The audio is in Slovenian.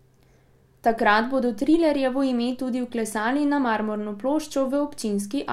Takrat bodo Trilarjevo ime tudi vklesali na marmorno ploščo v občinski